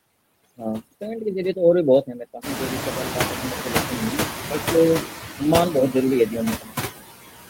हाँ पेमेंट के जरिए तो और भी बहुत है मेरे पास में कोई दिक्कत वाली बात ऐसी मेरे को लगती नहीं है बट सम्मान बहुत जरूरी है जीवन में कमाना ना भाई